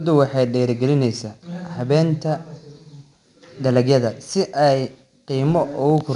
Dawladdu waxay dhiirigelinaysaa habaynta dalagyada si ay qiimo ugu